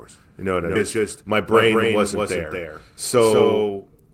You know what I just my brain wasn't there. So